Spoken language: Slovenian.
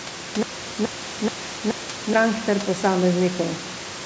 strank ter posameznikov.